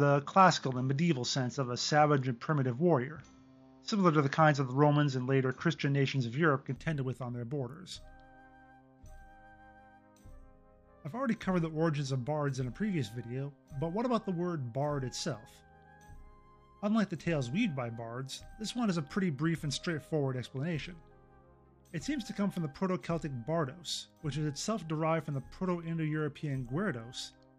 the classical and medieval sense of a savage and primitive warrior similar to the kinds that the Romans and later Christian nations of Europe contended with on their borders. I've already covered the origins of bards in a previous video, but what about the word bard itself? Unlike the tales weaved by bards, this one is a pretty brief and straightforward explanation. It seems to come from the Proto-Celtic bardos, which is itself derived from the Proto-Indo-European guerdos,